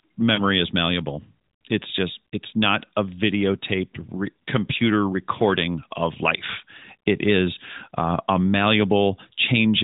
Memory is malleable it's just it's not a videotaped re- computer recording of life it is uh, a malleable changing